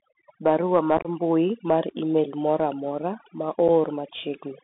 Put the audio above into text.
barua mar mbui mar email moro amora ma oor machiegni